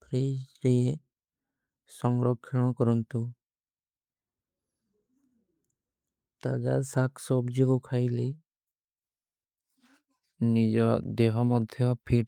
ଫ୍ରୀଜ ରେ ସଂଗ୍ରାଖ୍ଯାନ କରାଂତୋ ତାଜା ଶାକ ସବଜୀ କୋ ଖାଈଲେ। ନିଜଵା ଦେଵା ମଦ୍ଧେଵା ଫୀଟ